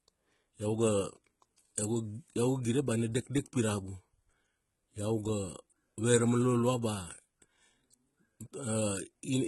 iau ga, iau ga, iau ga gire ba na dekdek piragu. Iau ga, ve ra umana lualua ba, ina